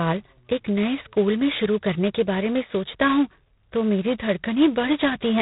साल एक नए स्कूल में शुरू करने के बारे में सोचता हूँ तो मेरी धड़कनें बढ़ जाती